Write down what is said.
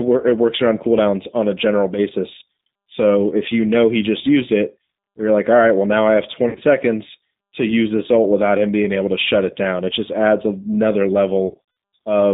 the it works around cooldowns on a general basis. So if you know he just used it, you're like, all right, well now I have 20 seconds to use this ult without him being able to shut it down. It just adds another level of